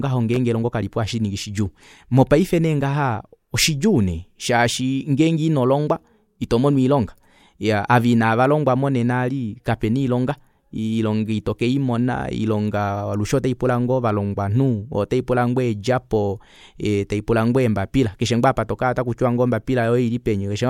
ongaho ngenge elongo kalipo ohashiningi shidjuu mopaife neengaha oshidjuu nee shaashi ngenge inolongwa itomono oilonga iyaa ava ina valongwa monena eli kapena oilonga oilonga itokeimona oilonga alushe ota ipula ngoo ovalongwanhu ota ipula ngoo eedjapo taipula ngoo eembapila keshe ngoo apa tokaya ota kutiwa ngoo ombapila yoye oilipeni keshe